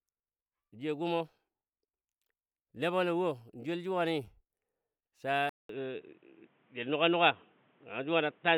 jwiyo gumo lebwano wo nɔjoul juwani sa ja nuga nuga kanga juwanɔ a ta